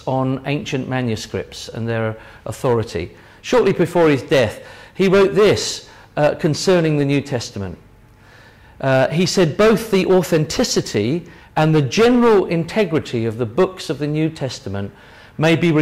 on ancient manuscripts and their authority. Shortly before his death, he wrote this uh, concerning the New Testament. Uh, he said both the authenticity and the general integrity of the books of the New Testament may be